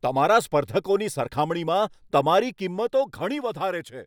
તમારા સ્પર્ધકોની સરખામણીમાં તમારી કિંમતો ઘણી વધારે છે.